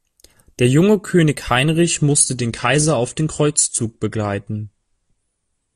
Der junge König Heinrich musste den Kaiser auf den Kreuzzug begleiten.